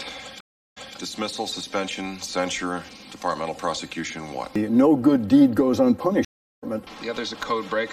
Dismissal, suspension, censure, departmental prosecution, what? The no good deed goes unpunished department. The other's a code breaker